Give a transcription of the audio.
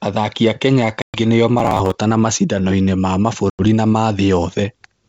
Athaki a Kenya kaingĩ nĩo marahootana macindano-inĩ ma mabũrũri na ma thĩ yothe.